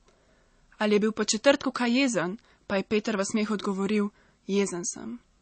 Ali je bil po četrtku kaj jezen, pa je Peter v smehu odgovoril: "Jezen sem.